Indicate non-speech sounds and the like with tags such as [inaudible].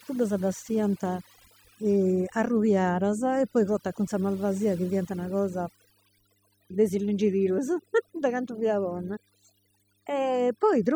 puddas ddas fiant arrubiadas e poi cotas cun sa malvasia chi fiant una cosa de si lingi is didus [laughs] de cantu fiat bona. Poi i'